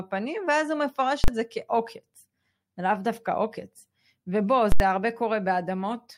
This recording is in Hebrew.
בפנים, ואז הוא מפרש את זה כעוקץ, לאו דווקא עוקץ. ובו, זה הרבה קורה באדמות